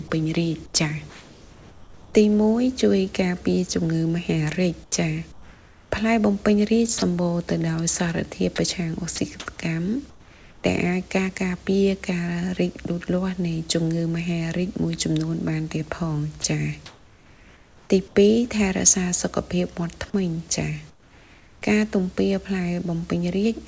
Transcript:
ពេញរាជចា៎ទី1ជួយការពារជំងឺមហារីកចា៎ផ្លែបំពេញរាជសម្បូរទៅដោយសារធាតុប្រឆាំងអុកស៊ីតកម្មដែលអាចការការពារការរីកលូតលាស់នៃជំងឺមហារីកមួយចំនួនបានទៀតផងចា៎ទី2ថែរក្សាសុខភាពមាត់ធ្មេញចា ការទំពាផ្លែបំពេញរាជ